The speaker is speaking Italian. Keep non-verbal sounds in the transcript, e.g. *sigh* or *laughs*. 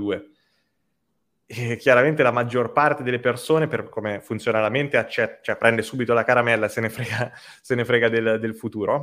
due eh, chiaramente la maggior parte delle persone, per come funziona la mente, accetta, cioè prende subito la caramella e se ne frega, *laughs* se ne frega del, del, futuro.